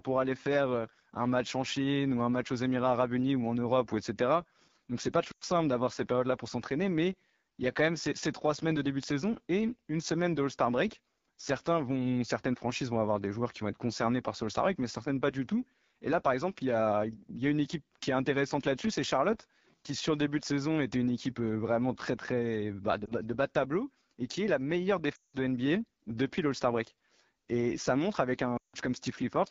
pour aller faire un match en Chine ou un match aux Émirats arabes unis ou en Europe ou etc. Donc c'est pas toujours simple d'avoir ces périodes-là pour s'entraîner, mais il y a quand même ces, trois semaines de début de saison et une semaine de All-Star Break. Certains vont, certaines franchises vont avoir des joueurs qui vont être concernés par ce All-Star Break, mais certaines pas du tout. Et là, par exemple, il y a, y a, une équipe qui est intéressante là-dessus, c'est Charlotte, qui sur début de saison était une équipe euh, vraiment très très bah, de, bas de tableau et qui est la meilleure défense de NBA depuis l'All-Star Break. Et ça montre avec un coach comme Steve Clifford, qui